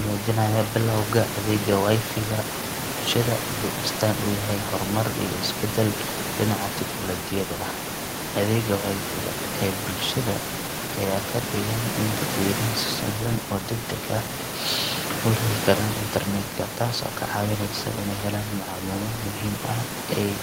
muujinaya bilowga adeegga wifi ga bulshada wuxuu astaan u yahay horumar iyo isbeddel dhinaca tiknoolajiyada ah. Adeegga wifi ga ee bulshada ayaa ka dhigan in dadweynaha si sahlan oo degdeg ah u heli karaan internet-ka, taasoo ka caawineysa inay helaan macluumaad muhiim ah, ay